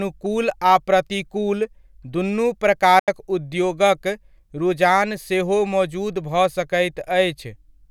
अनुकूल आ प्रतिकूल दुनू प्रकारक उद्योगक रुझान सेहो मोजुद भऽ सकैत अछि।